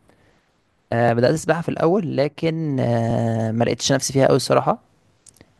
آه بدات سباحه في الاول لكن آه ما لقيتش نفسي فيها قوي الصراحه